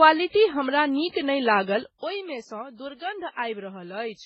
Quality हमरा नीक नहि लागल ओहिमे सँ दुर्गन्ध आबि रहल अछि।